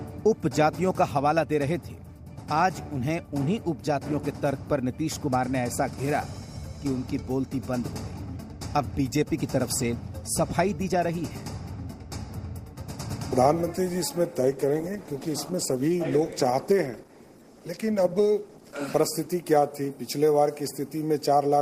उपजातियों का हवाला दे रहे थे आज उन्हें उन्हीं उपजातियों के तर्क पर नीतीश कुमार ने ऐसा घेरा कि उनकी बोलती बंद हो गई अब बीजेपी की तरफ से सफाई दी जा रही है प्रधानमंत्री जी इसमें तय करेंगे क्योंकि इसमें सभी लोग चाहते हैं लेकिन अब परिस्थिति क्या थी पिछले बार की स्थिति में चार